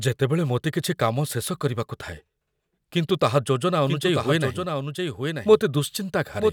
ଯେତେବେଳେ ମୋତେ କିଛି କାମ ଶେଷ କରିବାକୁ ଥାଏ କିନ୍ତୁ ତାହା ଯୋଜନା ଅନୁଯାୟୀ ହୁଏ ନାହିଁ, ମୋତେ ଦୁଶ୍ଚିନ୍ତା ଘାରେ।